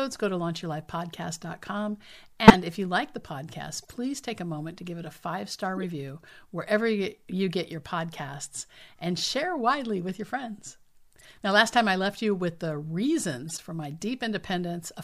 go to launchyourlifepodcast.com. And if you like the podcast, please take a moment to give it a five star review wherever you get your podcasts and share widely with your friends. Now, last time I left you with the reasons for my deep independence, a